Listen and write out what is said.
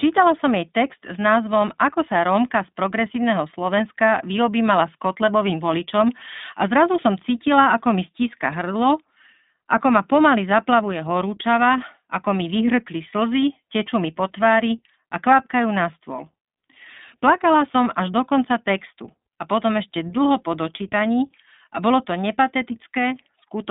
Čítala som jej text s názvom Ako sa Rómka z progresívneho Slovenska vyobímala s Kotlebovým voličom a zrazu som cítila, ako mi stíska hrdlo, ako ma pomaly zaplavuje horúčava, ako mi vyhrkli slzy, tečú mi po tvári a kvapkajú na stôl. Plakala som až do konca textu a potom ešte dlho po dočítaní a bolo to nepatetické,